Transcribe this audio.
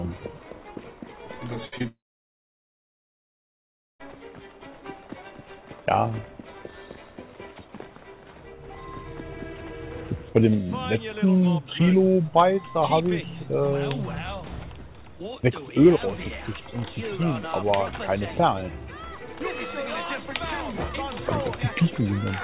Das viel Ja, bei dem letzten Trilo-Byte, da habe ich äh, sechs Ölräusche gekriegt und Titan, aber keine Perlen. Da habe ich auf die Pike gehen.